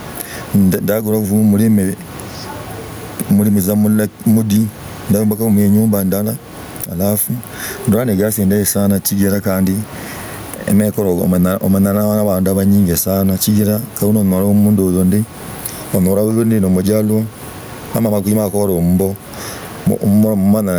Ndagola kho mulimi. Omulimi tsa mlala mdi, ndayombolekhamo inyumba ndala halafu ndolaa negasi indahi sana ligilaa emala ekolaa, amanyama na abandu bandi bonyingi sana ni chigila kali nonyole omundu huyu ndi, onyala huyu nomujaluo amabakhora mmbo. Mmanyane